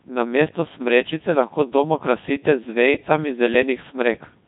Namesto smrečice lahko dom okrasite z vejicami zelenih smrek.